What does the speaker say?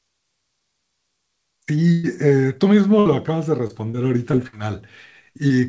Sí, eh, tú mismo lo acabas de responder ahorita al final. Y